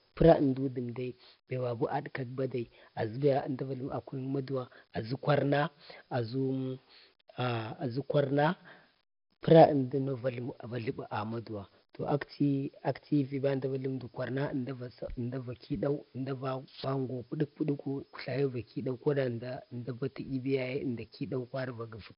pəra əmdo dəm dai be babu a dəkak bade aʒə bai əmda va jlumu a kunuk maduwa, aʒu kwarna, pəra əmda va jlubu amaduwa. to akchiyi akchiyi əmda va jləmudu kwarna, əmda va kidan, əmda vaəngwa pudək pudəku, uktlayu va kida koda əmda ba tə'yi bi yaye əmda va kidau kwari va